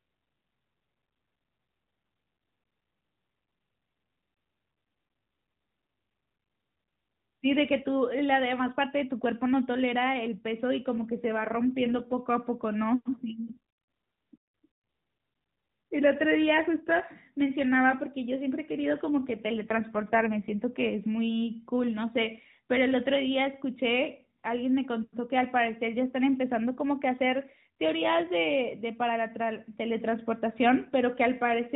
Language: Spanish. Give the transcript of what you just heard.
Sí, de que tú, la demás parte de tu cuerpo no tolera el peso y como que se va rompiendo poco a poco, ¿no? Sí. El otro día justo mencionaba, porque yo siempre he querido como que teletransportarme, siento que es muy cool, no sé, pero el otro día escuché, alguien me contó que al parecer ya están empezando como que a hacer teorías de, de para la tra- teletransportación, pero que al parecer